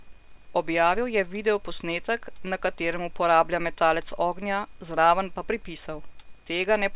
Objavil je videoposnetek, na katerem uporablja metalec ognja, zraven pa pripisal: "Tega ne